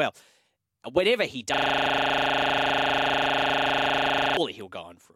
whenever he does surely he'll go on for a